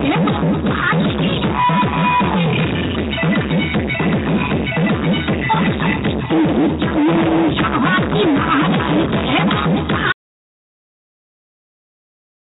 I'm